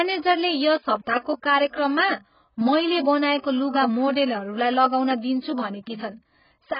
म्यानेजरले यस हप्ताको कार्यक्रममा मैले बनाएको लुगा मोडेलहरूलाई लगाउन दिन्छु भनेकी छिन्।